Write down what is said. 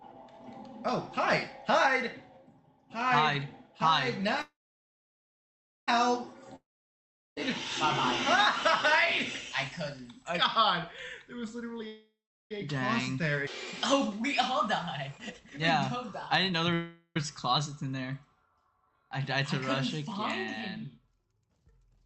Oh, hide! Hide! Hide! Hide! Hide now! Bye bye. Hide! I couldn't. I... God! There was literally a Dang. cross there, and Oh, we all died. Yeah. I didn't know there was closets in there. I died to I rush again.